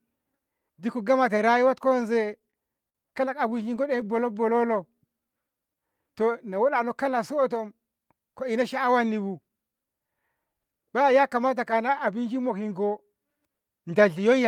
kiti ka gamatko rayuwat konze kala abinshi ko ɗoyi bolo lo, to na hodano kalassoto ko ina sha'awannibu ba kamata kana abinshi mokinkon ndali yoyiya